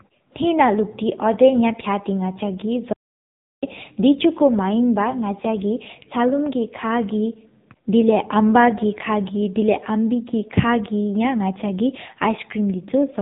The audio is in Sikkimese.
ཏེ་ཁག་ལོ་དི་ཨའི་སི་ཀྲིམ་བཟོ་ས་གི་དེ་ངས་ལུགས་ཏེ་། འོ་དེ་ར་ཕྱག་ཏེ་ནག་ཆ་གི་བཟོ་ཆུ་ཏོ་བལ་། དེ་ཅུ་སྐུ་མ་ཧེན་པ་ནག་ཆ་གི་ལྕགས་གི་ཁག་བརྒྱུད་། དེ་ལ་ཨམ་བག་གི་ཁག་གྲང་སྤར། ཨམ་བི་གི་ཁག་གི་ཡ་ནག་ཆ་གི། ཨའི་སི་ཀྲིམ་དིད་